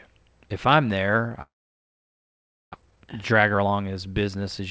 If I'm there, drag her along as business as